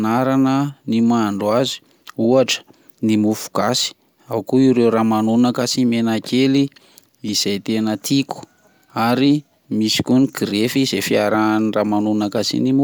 ianarana ny mahandro azy, ohatra ny mofo gasy, ao ko ireo ramanonaka sy menakely izay tena tiko, ary misy ko ny grefy izay fiarahan'ny ramanonaka sy ny